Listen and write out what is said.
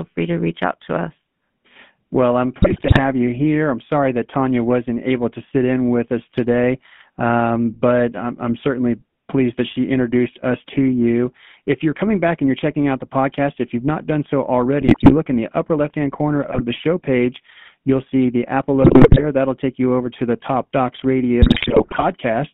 free to reach out to us. Well, I'm pleased to have you here. I'm sorry that Tanya wasn't able to sit in with us today, um, but I'm, I'm certainly pleased that she introduced us to you. If you're coming back and you're checking out the podcast, if you've not done so already, if you look in the upper left hand corner of the show page, you'll see the Apple logo there. That'll take you over to the Top Docs Radio Show podcast,